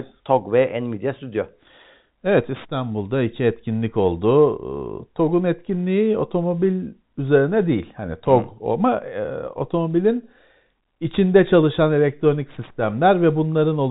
Evet. TOG ve Nvidia Studio. Evet İstanbul'da iki etkinlik oldu. Ee, TOG'un etkinliği otomobil üzerine değil. Hani TOG Hı. ama e, otomobilin içinde çalışan elektronik sistemler ve bunların